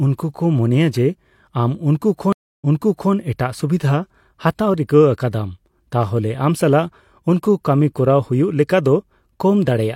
ᱩᱱᱠᱩ ᱠᱚ ᱢᱚᱱᱮᱭᱟᱜ ᱡᱮ, ᱟᱢ ᱩᱱᱠᱩ ᱠᱷᱚᱱ ᱮᱴᱟᱜ ᱥᱩᱵᱤᱫᱷᱟ ᱦᱟᱛᱟᱣ ᱨᱤᱠᱟᱹ ᱟᱠᱟᱫᱟᱢ, ᱛᱟᱦᱞᱮ ᱟᱢ ᱥᱟᱞᱟᱜ ᱩᱱᱠᱩ ᱠᱟᱹᱢᱤ ᱠᱚᱨᱟᱣ ᱦᱩᱭᱩᱜ ᱞᱮᱠᱟᱫᱚ ᱠᱚᱢ ᱫᱟᱲᱮᱭᱟᱜᱼᱟ